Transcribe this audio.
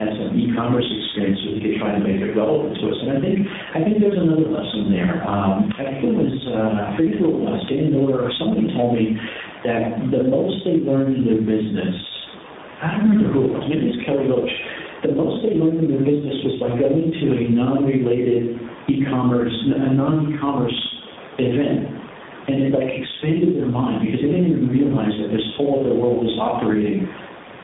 had some e-commerce experience, so he could try to make it relevant to us. And I think I think there's another lesson there. Um, I think it was uh, I forget who it was, Dan Miller or somebody told me that the most they learned in their business. I don't remember who it was. Maybe it's Kelly Loach. The most they learned in their business was by going to a non-related e-commerce, a non-e-commerce event and it like expanded their mind because they didn't even realize that this whole other world is operating